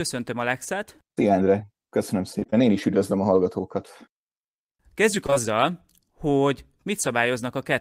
köszöntöm Alexát. Szia Endre, köszönöm szépen, én is üdvözlöm a hallgatókat. Kezdjük azzal, hogy mit szabályoznak a